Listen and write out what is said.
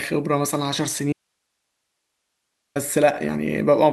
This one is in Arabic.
خبره مثلا عشر سنين بس لا يعني ببقى